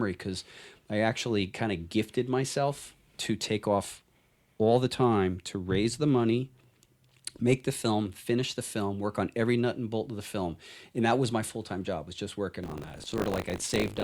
because I actually kind of gifted myself to take off all the time to raise the money make the film, finish the film, work on every nut and bolt of the film. And that was my full time job, was just working on that. It's sort of like I'd saved